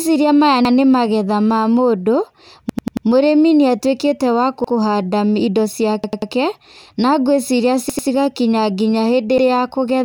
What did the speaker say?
ngwĩciria maya nĩ magetha mamũndũ. Mũrĩmi nĩ atuĩkĩte wa kũhanda indo ciake na ngwĩciria cigakinya nginya hĩndĩ ya kũgetha